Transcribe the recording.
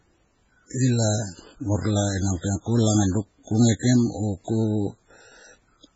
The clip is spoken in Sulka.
Ila. ngorla enangte kola nga dok. ko ngetem o ko